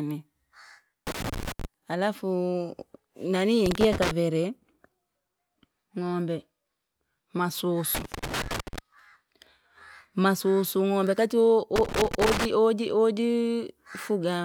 Halafu nanii yingi yakavere, ng'ombe masusu, masusu ng'ombe kati wo- wo- wo- woji woji wojifuga